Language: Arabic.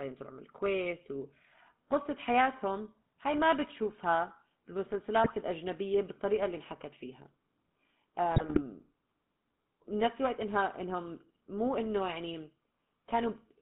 وبعدين طلعوا من الكويت وقصه حياتهم هاي ما بتشوفها بالمسلسلات الاجنبيه بالطريقه اللي انحكت فيها بنفس الوقت انها انهم مو انه يعني كانوا